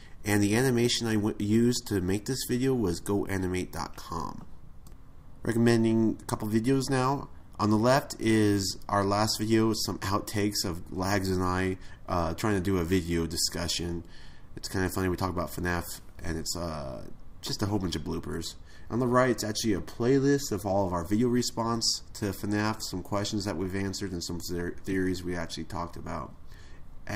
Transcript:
and the animation I used to make this video was GoAnimate.com. Recommending a couple videos now. On the left is our last video some outtakes of Lags and I uh, trying to do a video discussion. It's kind of funny. We talk about FNAF, and it's uh, just a whole bunch of bloopers. On the right, it's actually a playlist of all of our video response to FNAF, some questions that we've answered, and some theories we actually talked about.